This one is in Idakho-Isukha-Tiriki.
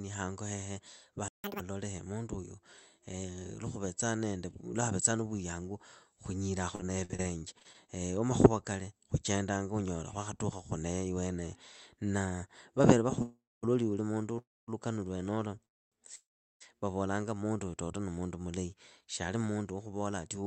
hango hehe, vandu valole munduuyu lwa khuvetsa na vuyangu khunyilaakhu naye vilenje. Wa makhuva kali khuchendanga unyola khwa khatukha iweneyo. Na vavere vakhuloli uli mundu lukanu lwenolo, vavolanga minduyu ni mundu mulahi. Shiali mundu wa khuvola